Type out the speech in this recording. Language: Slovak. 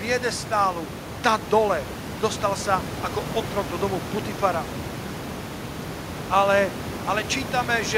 piedestálu, tá dole, dostal sa ako otrok do domu Putifara. Ale, ale čítame,